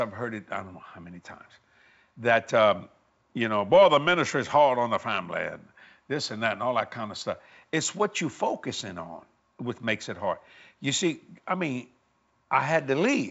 I've heard it. I don't know how many times. That um, you know, boy, the ministry is hard on the family, and this and that, and all that kind of stuff. It's what you focus in on, which makes it hard. You see, I mean, I had to leave